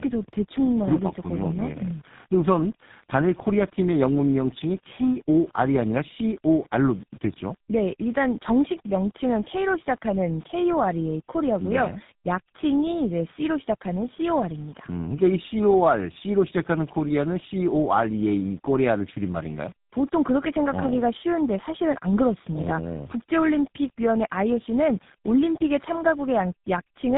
저 대충만 알고 봤군요. 있었거든요. 예. 음. 근데 우선 단일 코리아 팀의 영문 명칭이 KOR이 아니라 COR로 됐죠. 네, 일단 정식 명칭은 K로 시작하는 KOR이 코리아고요. 네. 약칭이 이제 C로 시작하는 COR입니다. 음, 그러니까 이 COR, C로 시작하는 코리아는 COREA 이 코리아를 줄인 말인가요? 보통 그렇게 생각하기가 어. 쉬운데 사실은 안 그렇습니다. 어. 국제올림픽위원회 IOC는 올림픽에 참가국의 약, 칭을